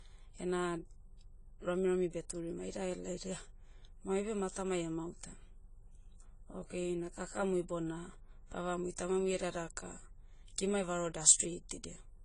ena, ramirami beturim. Aida helai da ia, ma aibe matamai emauta. Okay na kakamui bona, vavamui tamamui eda daka, kimai varoda ah streitidia.